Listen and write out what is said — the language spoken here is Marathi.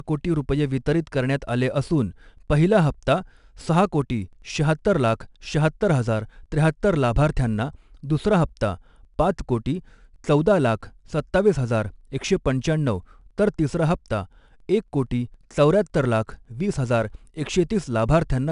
कोटी रुपये वितरीत करण्यात़ आले असून, पहिला हप्ता सहा कोटी, श्याहत्तर लाख, श्याहत्तर हजार, त्र्याहत्तर लाभार्थ्यांना, दुसरा हप्ता पाच कोटी, चौदा लाख, सत्तावीस हजार, एकशे पंचाण्णऊ, तर तिसरा हप्ता एक कोटी चौऱ्यात्तर लाख वीस हजार एकशे तीस लाभार्थ्यांना